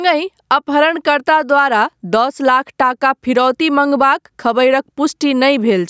सङ्गहि, अपहरणकर्ता द्वारा दस लाख टाका फिरौती मङ्गबाक, खबरिक पुष्टि नहि भेल